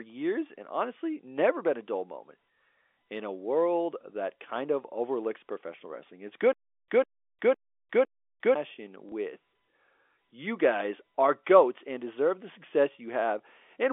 years, and honestly, never been a dull moment." In a world that kind of overlooks professional wrestling, it's good passion with. You guys are goats and deserve the success you have and